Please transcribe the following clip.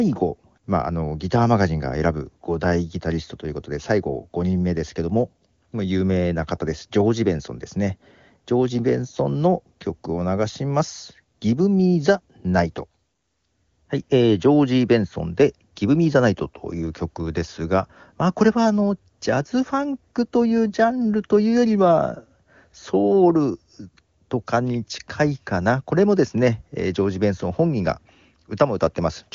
後、まあ、あの、ギターマガジンが選ぶ5大ギタリストということで、最後5人目ですけども、有名な方です。ジョージ・ベンソンですね。ジョージ・ベンソンの曲を流します。Give Me the Night。はい、えー、ジョージ・ベンソンで Give Me the Night という曲ですが、まあこれはあの、ジャズファンクというジャンルというよりは、ソウルとかに近いかな。これもですね、えー、ジョージ・ベンソン本人が歌も歌ってます。